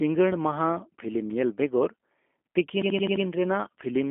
ᱥᱤᱸᱜᱟᱹᱲ ᱢᱟᱦᱜᱟ ᱯᱷᱤᱞᱤᱢ ᱧᱮᱞ ᱵᱮᱜᱚᱨ ᱛᱤᱠᱤᱱ ᱨᱮᱱᱟᱜ ᱯᱷᱤᱞᱤᱢ